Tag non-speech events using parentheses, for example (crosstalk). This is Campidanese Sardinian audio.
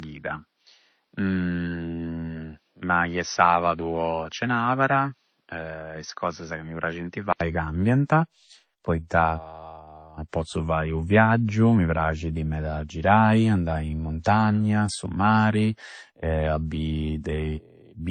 chida. (hesitation) Ma chi è sabadu o cenabara is cosasa ca mi prascinti fai cambianta poitta pozzu fai u viaggiu, mi prascidi meda girai, andai in montagna, a su mari (hesitation) a bi de